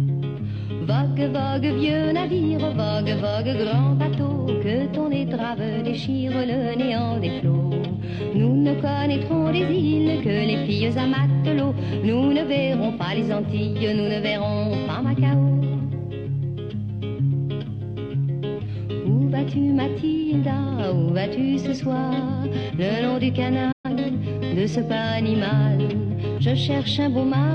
Vogue, vieux navire, vogue, vogue, grand bateau, que ton étrave déchire le néant des flots. Nous ne connaîtrons les îles que les filles à matelots, nous ne verrons pas les Antilles, nous ne verrons pas Macao. Où vas-tu Mathilda, où vas-tu ce soir, le long du canal de ce pas animal je cherche un beau mal,